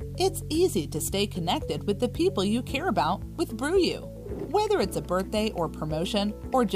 It's easy to stay connected with the people you care about with BruYou. Whether it's a birthday or promotion, or